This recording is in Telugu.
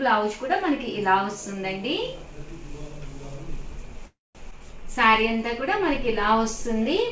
బ్లౌజ్ కూడా మనకి ఇలా వస్తుందండి శారీ అంతా కూడా మనకి ఇలా వస్తుంది